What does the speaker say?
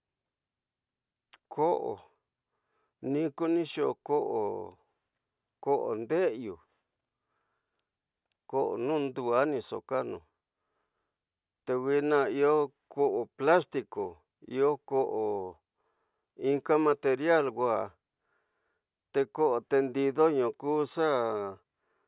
Ko'o, ñikunixo ko'o, ko'o ndeyu, koso ñu dua ñixo kanu te nuina iyo koso plástico, iyo koso ñika material wa te koso teidido ñuku xa